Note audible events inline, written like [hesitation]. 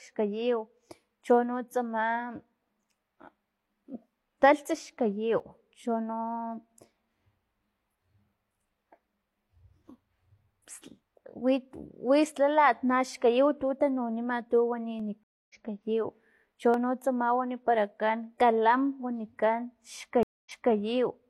xkayiw chono tsama taltsa xkayiw chono [hesitation] wi- wi slalak na xkayiw tu tanunima tu waninikan xkayiw, chono tsama waniparakan, kalam wanikan xkayiw,